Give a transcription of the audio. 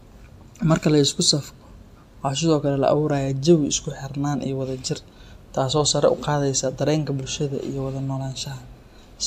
Marka la isku safko, waxaa sidoo kale la abuurayaa jawi isku xirnaan iyo wadajir, taasoo sare u qaadaysa dareenka bulshada iyo wada noolaanshaha.